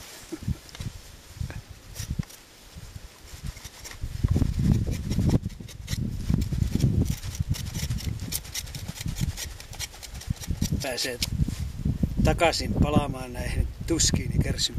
pääsee takaisin palaamaan näihin tuskiin ja kärsimyksiin.